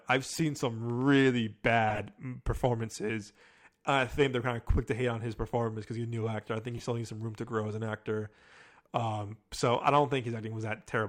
I've seen some really bad performances. I think they're kind of quick to hate on his performance because he's a new actor. I think he still needs some room to grow as an actor. Um, so I don't think his acting was that terrible.